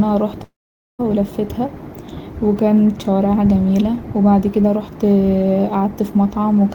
أنا روحت ولفيتها وكانت شوارعها جميلة وبعد كده روحت قعدت في مطعم